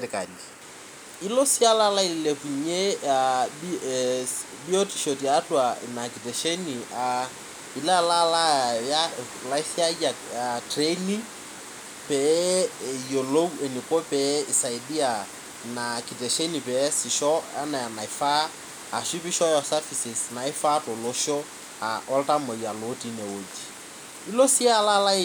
sirkali ilo sii alo alo ailepunyie uh bi eh biotisho tiatua ina kitesheni uh ilo alo aaya ilaisiayiak uh training pee eyiolou eniko pee isaidia ina kitesheni peesisho enaa enaifaa ashu pishooyo services naifaa tolosho uh oltamoyia lotii inewueji ilo sii alo alo ae